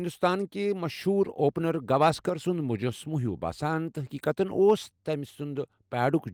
ہندوستانکہِ مشہوٗر اوپنر گواسکر سُنٛد مُجسمہٕ ہیوٗ باسان تہٕ حٔقیقَتَن اوس تمہِ سنٛدِ پیڈُک